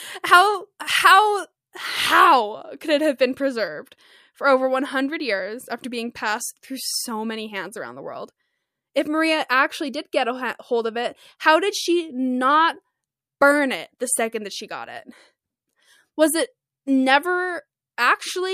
How, how, how could it have been preserved? for over 100 years after being passed through so many hands around the world. If Maria actually did get a hold of it, how did she not burn it the second that she got it? Was it never actually